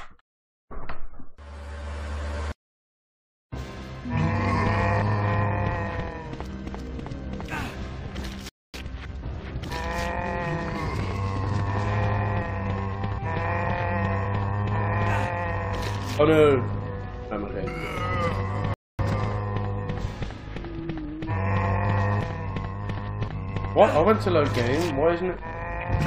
Montello game, why isn't it...